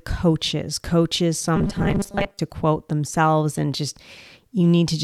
coaches. Coaches sometimes like to quote themselves and just, you need to